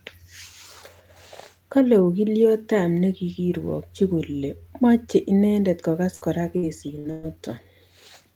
Kale ogilyot ap negigirwakchi kole mache inendet kegas kora kesi notok